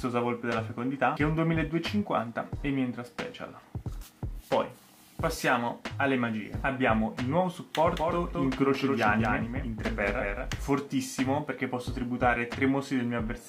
festosa volpe della fecondità, che è un 2250 e mi entra special. Poi, passiamo alle magie. Abbiamo il nuovo supporto in croce di anime, in 3x, fortissimo perché posso tributare tre mossi del mio avversario